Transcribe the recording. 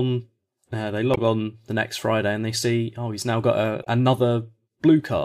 on, uh, they log on the next Friday and they see, oh, he's now got a, another blue card